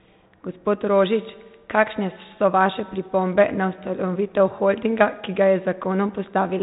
Gospod Rožič, kakšne so vaše pripombe na ustanovitev holdinga, ki ga je z zakonom postavila